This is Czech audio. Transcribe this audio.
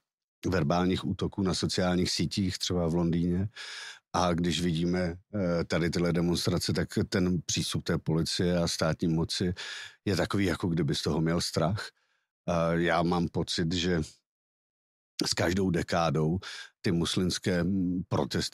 verbálních útoků na sociálních sítích, třeba v Londýně. A když vidíme eh, tady tyhle demonstrace, tak ten přístup té policie a státní moci je takový, jako kdyby z toho měl strach. já mám pocit, že s každou dekádou ty muslimské mm, protesty